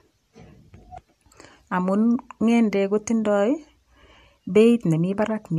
amun ng'endek kotindoi beit nemi barak